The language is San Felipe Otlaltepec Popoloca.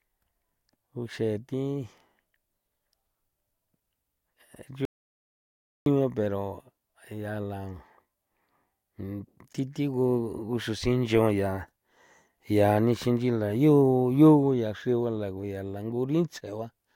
guxe thi nchuxe thigu ni pero yaa la thi thigu nguxi singio yaa ya nixin nchi la yu yu ya xri gua la guya la ngurits'e gua